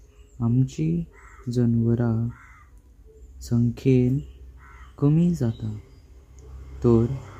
आमची जन्वारा संख्या कमी जाता तोर